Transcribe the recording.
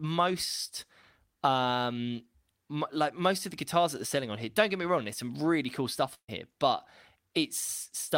most um m- like most of the guitars that they're selling on here, don't get me wrong, there's some really cool stuff on here, but it's stuff